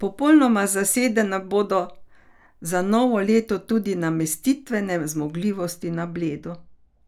Popolnoma zasedene bodo za novo leto tudi namestitvene zmogljivosti na Bledu.